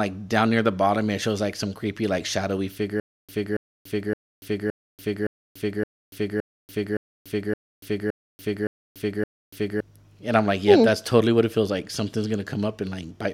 like down near the bottom, it shows like some creepy like shadowy figure And I'm like, yeah, hmm. that's totally what it feels like. Something's gonna come up and like bite